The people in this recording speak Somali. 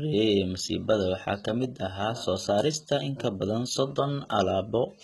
horreeyay ee masiibada waxaa ka mid ahaa soo saarista in ka badan 30 alaabo